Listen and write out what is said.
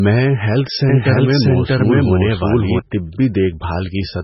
میں health centre میں موصول ہونے والی طبی دیکھ بھال کی